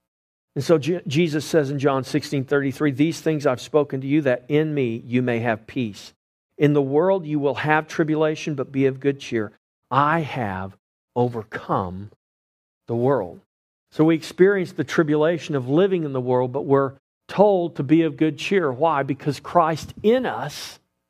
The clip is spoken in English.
And so Jesus says in John 16 33, These things I've spoken to you, that in me you may have peace. In the world you will have tribulation, but be of good cheer. I have overcome the world. So we experience the tribulation of living in the world, but we're told to be of good cheer. Why? Because Christ in us